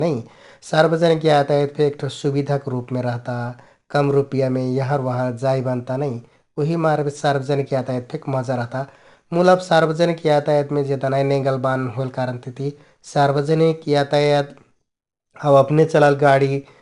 नै, सार्बजनिक यातायात फेकुन एक ठो सुबिधाक रुपमे रहता । कम रुपियामे यहँर उहँर जाइ बनता नै उहिमारे सार्बजनिक यातायात फेक मजा रहता । मुल अब सार्बजनिक यातायातमे जेदा नाइ नेंगल बान होइल कारण तिति सार्बजनिक यातायात आउ अपने चलाइल गाडि